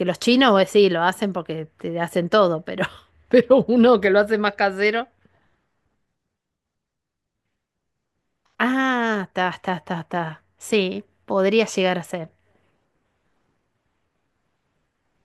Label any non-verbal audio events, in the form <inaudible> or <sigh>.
los chinos, pues sí, lo hacen porque te hacen todo, pero, <laughs> pero uno que lo hace más casero. Ah, está, está, está, está. Sí, podría llegar a ser.